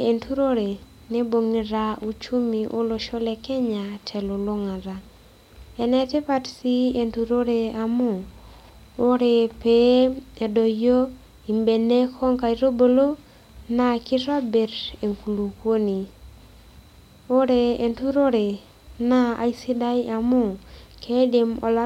enturore nibungita uchumi olosho le kenya telulung'ata enetipat sii enturore amu ore pee edoyio imbenek onkaitubulu naa kitobirr enkulukuoni ore enturore naa aisidai amu keidim